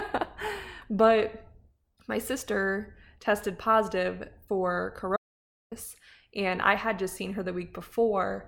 but my sister tested positive for coronavirus, and I had just seen her the week before.